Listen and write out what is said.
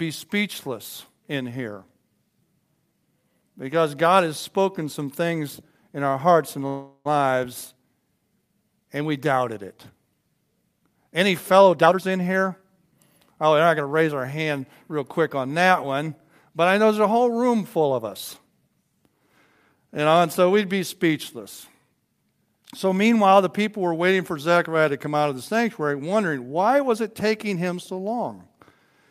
be speechless in here? Because God has spoken some things in our hearts and lives, and we doubted it. Any fellow doubters in here? Oh, i are not going to raise our hand real quick on that one but I know there's a whole room full of us. You know, and so we'd be speechless. So meanwhile, the people were waiting for Zechariah to come out of the sanctuary, wondering why was it taking him so long?